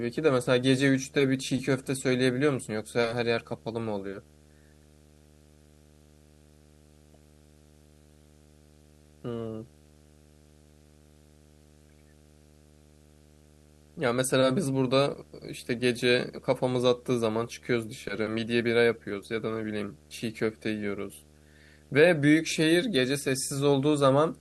ki de. Mesela gece üçte bir çiğ köfte söyleyebiliyor musun? Yoksa her yer kapalı mı oluyor? Hmm. Ya mesela biz burada işte gece kafamız attığı zaman çıkıyoruz dışarı. Midye bira yapıyoruz ya da ne bileyim çiğ köfte yiyoruz. Ve büyük şehir gece sessiz olduğu zaman